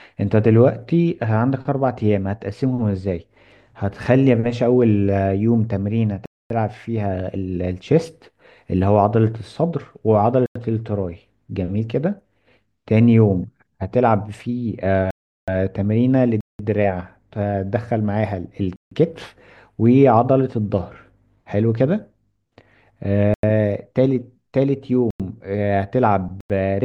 أنت دلوقتي عندك أربع أيام هتقسمهم إزاي هتخلي يا باشا أول يوم تمرين هتلعب فيها ال- الشيست اللي هو عضلة الصدر وعضلة التراي جميل كده تاني يوم هتلعب فيه آه تمرينة للدراع تدخل معاها ال- الكتف وعضلة الظهر حلو كده آه تالت تالت يوم آه هتلعب آه،